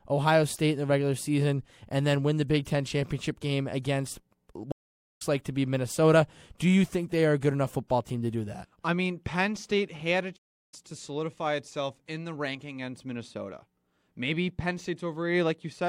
Ohio State in the regular season and then win the Big Ten championship game against what like to be Minnesota. Do you think they are a good enough football team to do that? I mean, Penn State had a to solidify itself in the ranking against Minnesota. Maybe Penn State's overrated, like you said.